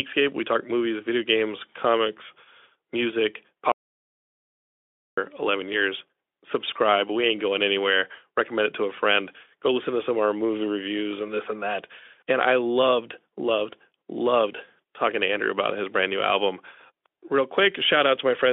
Geekscape, we talk movies, video games, comics, music, pop for 11 years. Subscribe. We ain't going anywhere. Recommend it to a friend. Go listen to some of our movie reviews and this and that. And I loved, loved, loved talking to Andrew about his brand new album. Real quick, shout out to my friends